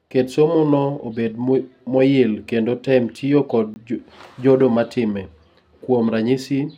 ket somo no obed moyil kendo tem tiyo kod jodo matime, kuom ranyisi